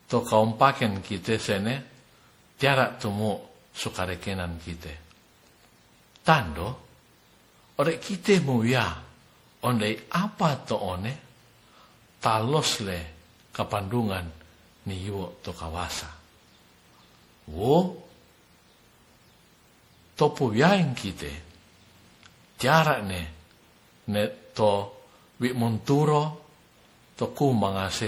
tokaumpaken kitesene tiara to'wo sukare kenan kite tando ore'kite mowia onde apato'one talos le kapandungan niyuwo'tu kawasa wo to'pu yaen kite tia'rane ne'to wimonturo tokumangase